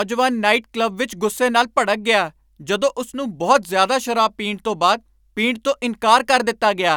ਨੌਜਵਾਨ night club ਵਿੱਚ ਗੁੱਸੇ ਨਾਲ ਭੜਕ ਗਿਆ ਜਦੋਂ ਉਸ ਨੂੰ ਬਹੁਤ ਜ਼ਿਆਦਾ ਸ਼ਰਾਬ ਪੀਣ ਤੋਂ ਬਾਅਦ ਪੀਣ ਤੋਂ ਇਨਕਾਰ ਕਰ ਦਿੱਤਾ ਗਿਆ।